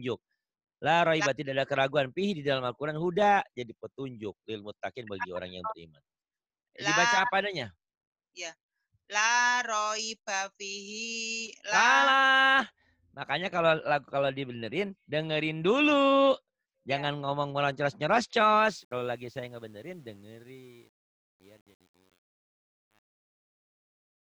La Bati tidak ada keraguan pihi di dalam Al-Quran huda jadi petunjuk lil mutakin bagi orang yang beriman. Eh, dibaca apa adanya? Ya. La roi bafihi. La. Makanya kalau lagu kalau dibenerin, dengerin dulu. Ya. Jangan ya. ngomong meloncos cos. Kalau lagi saya benerin dengerin. Biar jadi ilmu. Nah, dengerin baik-baik.